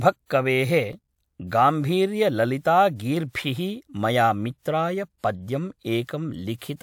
गाम्भीर्यललितागीर्भिः मया मित्राय पद्यम् एकं लिखितम्